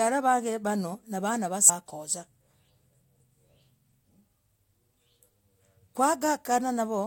vag vanooh nivanaa waseng kojaa kwakagana navoo